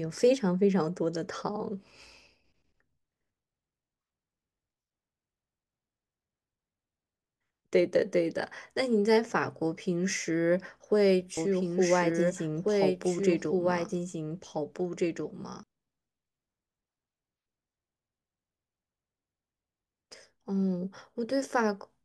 有非常非常多的糖。对的，对的。那你在法国平时会去户外进行跑步这种吗？嗯，我对法国